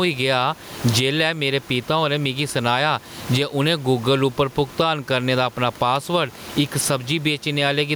होई गेआ जेल्लै मेरे पिता होरें मिगी सनाया जे उ'नें गूगल उप्पर भुगतान करने दा अपना पासवर्ड इक सब्जी बेचने आह्‌ले